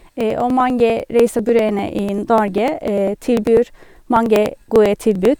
Og mange reisebyråene i Norge tilbyr mange gode tilbud.